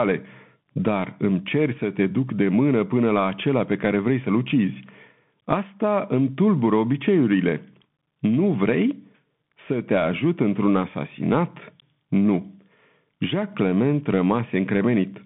tale, dar îmi cer să te duc de mână până la acela pe care vrei să-l ucizi. Asta îmi tulbură obiceiurile. Nu vrei? Să te ajut într-un asasinat? Nu. Jacques Clement rămase încremenit.